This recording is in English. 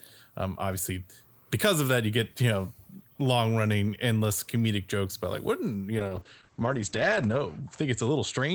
Um, obviously because of that you get, you know, long running endless comedic jokes about like wouldn't you know Marty's dad. No, I think it's a little strange